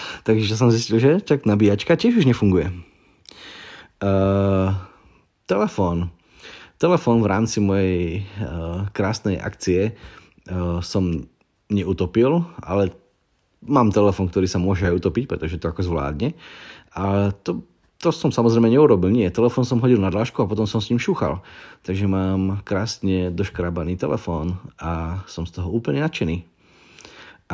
Takže som zistil, že tak nabíjačka tiež už nefunguje. Uh, telefón. Telefón v rámci mojej uh, krásnej akcie uh, som neutopil, ale mám telefón, ktorý sa môže aj utopiť, pretože to ako zvládne. A to to som samozrejme neurobil, nie. Telefón som hodil na dlášku a potom som s ním šúchal. Takže mám krásne doškrabaný telefón a som z toho úplne nadšený.